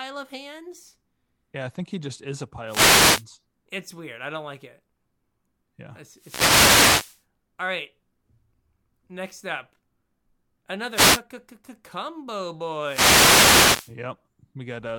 of hands. Yeah, I think he just is a pile of hands. It's weird. I don't like it. Yeah. It's, it scares me. All right. Next up, another combo boy. Yep. We got a uh,